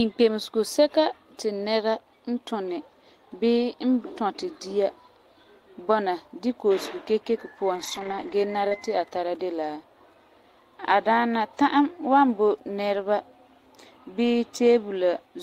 Inkpemesego sɛka ti nɛra n tuni bii n tɔti dia bɔna di koosego kekeko puan suna gee nara ti a tara de la: A daana ta'am n wan bo nɛreba bii teebula